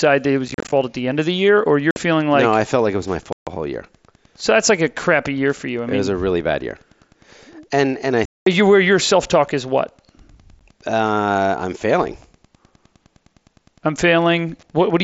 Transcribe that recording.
decide that it was your fault at the end of the year, or you're feeling like no, I felt like it was my fault the whole year. So that's like a crappy year for you. I mean, it was a really bad year, and and I you where your self talk is what uh, I'm failing. I'm failing. What, what do